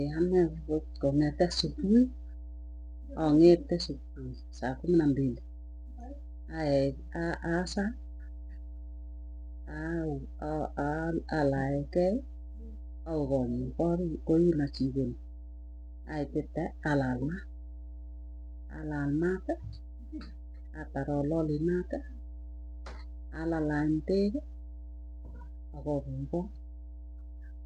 aneeakot kongetee supui saa kumi na mbili ayai asaa aun alachkei awee koo nyuu koino chikoni, aitite alal maat, alal maati, atar alali maati alalany peeki akapuch kot